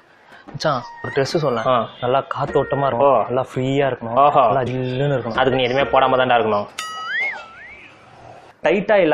மச்சான் ஒரு ட்ரெஸ் சொன்னேன் நல்லா காத்தோட்டமா இருக்கணும் நல்லா ஃப்ரீயா இருக்கணும் நல்லா ஜில்லுன்னு இருக்கணும் அதுக்கு நீ எதுவுமே போடாம தான்டா இருக்கணும் டைட்டாக